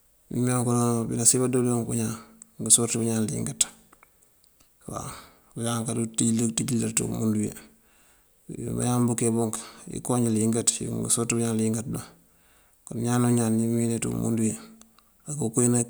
Bí mee kaloŋ bí nasiyën baţí dooluwunk bañaan ngësorëti bañaan líingaţ waw. Bañaan kaţíjëlër kaţíjëlër ţí umundu wí. Bí bañaan búke wunk inkoonj líingaţ unk dí usorëti bañaan líingaţ dun. Ñaan o ñaan ní mëwíni ţí umundu wí aká koowí nankee